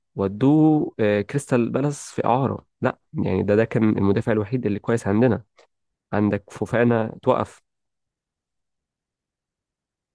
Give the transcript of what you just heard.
ودوه آه، كريستال بالاس في إعارة لا يعني ده ده كان المدافع الوحيد اللي كويس عندنا عندك فوفانا توقف